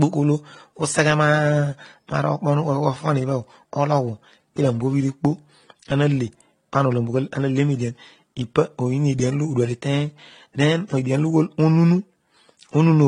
lo, usegrerna arale pana ologmon ayhal ama leroedian ipabho po dyn edran olo oduay ireay then edian olunu